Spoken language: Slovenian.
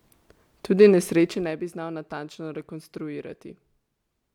Tudi nesreče ne bi znal natančno rekonstruirati.